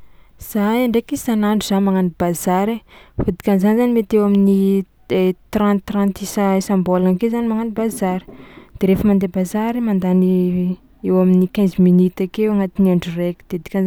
Za indraiky isan'andro za magnano bazary ai fo dikan'izany zany mety eo amin'ny te- trente trente isa- isam-bôlagna ake zany magnano bazary de rehefa mandeha bazary mandany eo amin'ny quinze minutes ake agnatin'ny andro raiky de dikan'izany